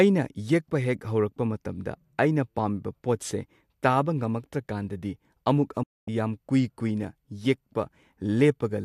ꯑꯩꯅ ꯌꯦꯛꯄ ꯍꯦꯛ ꯍꯧꯔꯛꯄ ꯃꯇꯝꯗ ꯑꯩꯅ ꯄꯥꯝꯃꯤꯕ ꯄꯣꯠꯁꯦ ꯇꯥꯕ ꯉꯝꯃꯛꯇ꯭ꯔꯀꯥꯟꯗꯗꯤ ꯑꯃꯨꯛ ꯌꯥꯝ ꯀꯨꯏ ꯀꯨꯏꯅ ꯌꯦꯛꯄ ꯂꯦꯞꯄꯒ